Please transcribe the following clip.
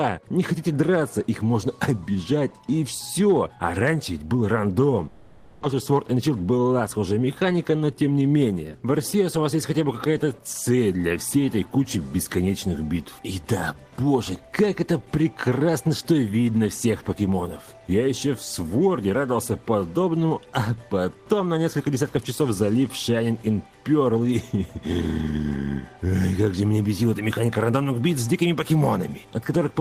Не хотите драться, их можно обижать и все. А раньше ведь был рандом. уже в Sword and Shield была схожая механика, но тем не менее. В Arceus у вас есть хотя бы какая-то цель для всей этой кучи бесконечных битв. И да, боже, как это прекрасно, что видно всех покемонов. Я еще в Сворде радовался подобному, а потом на несколько десятков часов залив Shining in Pearl и... как же меня бесила эта механика рандомных бит с дикими покемонами, от которых